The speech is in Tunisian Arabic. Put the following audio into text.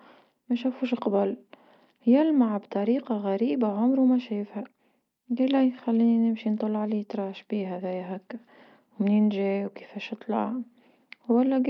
ما شافوش قبل، يلمع بطريقة غريبة عمرو ما شافها، قال هاي خليني نمشي نطل عليه تراش شبيه هذيا هكا؟ منين جاي وكيفاش طلع؟ ولا